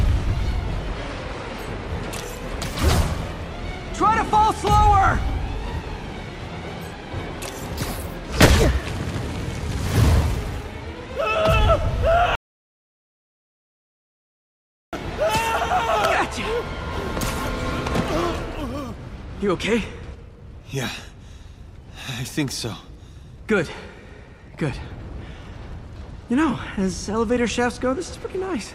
Try to fall slower! Gotcha! You okay? Yeah. I think so. Good. Good. You know, as elevator shafts go, this is pretty nice.